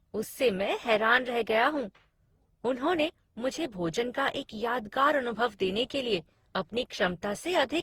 उससे मैं हैरान रह गया हूँ। उन्होंने मुझे भोजन का एक यादगार अनुभव देने के लिए अपनी क्षमता से अधिक